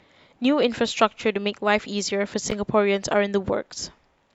new infrastructure to make life easier for Singaporeans are in the works